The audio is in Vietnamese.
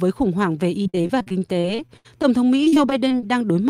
với khủng hoảng về y tế và kinh tế, Tổng thống Mỹ Joe Biden đang đối mặt